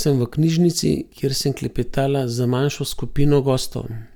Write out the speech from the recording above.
sem v knjižnici, kjer sem klepetala z manjšo skupino gostov.